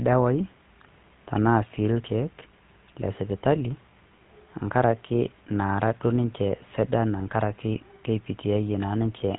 ildawai aashu ilkeek lesipitali angaraki aaranaduoo ninye sidan aashu kepitiyayiee naa niche